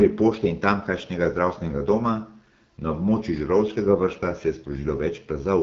pošte in tamkajšnjega zdravstvenega doma, na območju Žirovskega Vrha se je sprožilo več plazov.